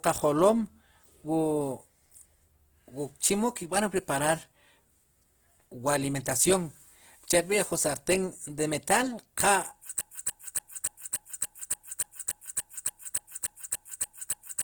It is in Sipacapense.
qe julom wu chemo ki'b'an preparar wu alimentación che rb'i'jun sartén de metal qa